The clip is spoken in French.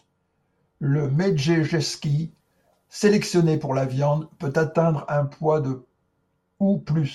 Le Megejekski, sélectionné pour la viande, peut atteindre un poids de ou plus.